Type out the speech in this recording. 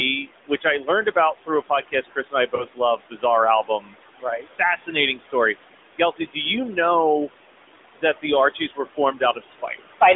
be, which I learned about through a podcast Chris and I both love, Bizarre Albums. Right. Fascinating story. Gelsey, do you know that the Archies were formed out of spite? Spite